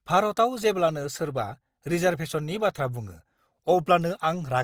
भारताव जेब्लानो सोरबा रिजार्भेशननि बाथ्रा बुङो अब्लानो आं